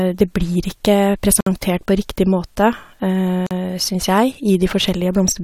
Det blir ikke presentert på riktig måte, syns jeg, i de forskjellige